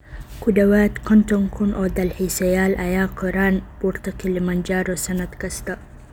Kudawad konton kun oo dalxisyal eh aya kooran burta Kilomanjaro sanad kistaa.